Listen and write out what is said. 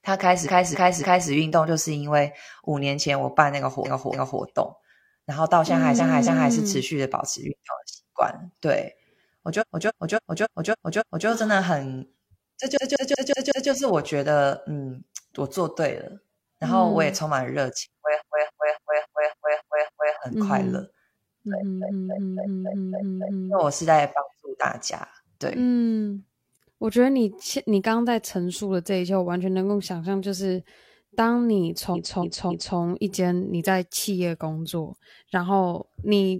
他开始运动就是因为五年前我办那个活动，然后到现在还是持续的保持运动的习惯。对，我觉得真的很，这就是我觉得，嗯，我做对了，然后我也充满了热情，我也很快乐。对，因为我是在帮。大家对，嗯，我觉得你你刚刚在陈述的这一切，我完全能够想象，就是当你从一间你在企业工作，然后你